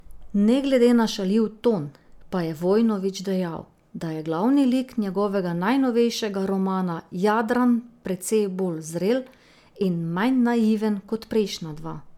Ne glede na šaljiv ton, pa je Vojnović dejal, da je glavni lik njegovega najnovejšega romana Jadran precej bolj zrel in manj naiven kot prejšnja dva.